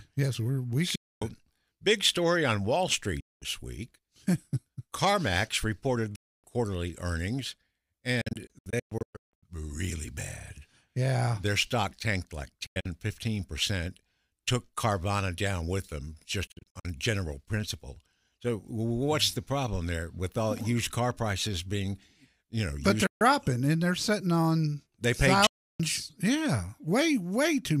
Yes, we're week. So, big story on Wall Street this week. CarMax reported quarterly earnings, and they were really bad. Yeah. Their stock tanked like 10, 15%, took Carvana down with them just on general principle. So what's the problem there with all used car prices being, you know, but they're dropping and they're sitting on they pay thousands. much. Yeah, way way too